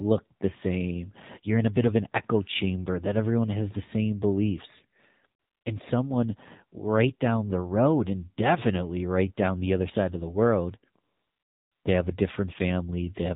look the same you're in a bit of an echo chamber that everyone has the same beliefs and someone right down the road and definitely right down the other side of the world they have a different family they have